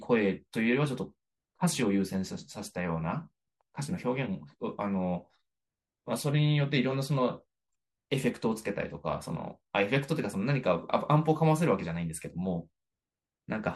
声というよりはちょっと歌詞を優先ささせたような歌詞の表現を、あの、まあ、それによっていろんなそのエフェクトをつけたりとか、その、あ、エフェクトっていうかその何かあアンプをかませるわけじゃないんですけども、なんか、